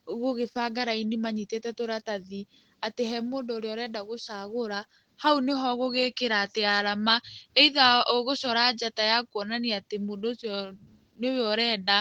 gũgĩbanga raini manyitĩte tũratathi. Atĩ he mũndũ ũrĩa ũrenda gũcagũra hau nĩho ũgũgĩkĩra atĩ alama, either ũgũcora njata ya kuonania atĩ mũndũ ũcio nĩwe ũrenda,